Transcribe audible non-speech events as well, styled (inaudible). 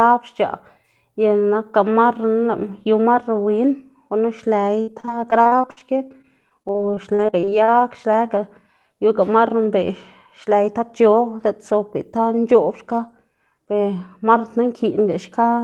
klab xc̲h̲aꞌ y nakga marrona lëꞌ yu marro win, gunu xlëꞌ ita grab xki o xlëga yag xlëga, yuga (hesitation) marro mbeꞌ xlë itac̲h̲o diꞌt zobga ita nc̲h̲oꞌb xka (hesitation) marro knu nkiꞌnga xka